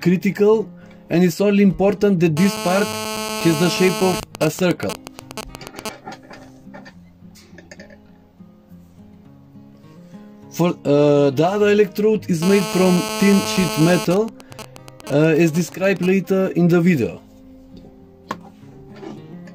critical and it's only important that this part has the shape of a circle. For uh, the other electrode is made from tin sheet metal, uh, as described later in the video.